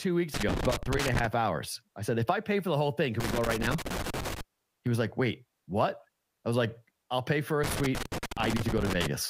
two weeks ago. It's about three and a half hours." I said, "If I pay for the whole thing, can we go right now?" He was like, "Wait, what?" I was like, "I'll pay for a suite. I need to go to Vegas."